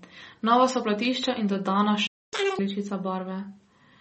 Nova so platišča in dodana še ena različica barve.